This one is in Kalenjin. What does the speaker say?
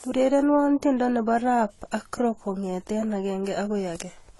Urerenwo tiendo nebo Rap ak Rock kongetee agenge akoi ake